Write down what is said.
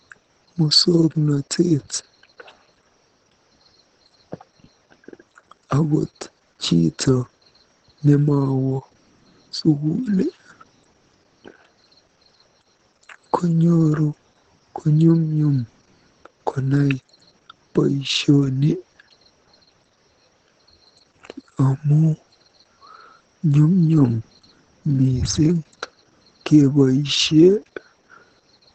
musoknotet. Akot chito nemowo sukul konyoru konyumnyum konai boisioni amu nyumnyum mising keboisie